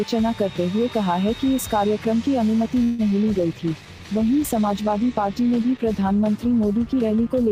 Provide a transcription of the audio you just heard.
आलोचना करते हुए कहा है कि इस कार्यक्रम की अनुमति नहीं ली गई थी वहीं समाजवादी पार्टी ने भी प्रधानमंत्री मोदी की रैली को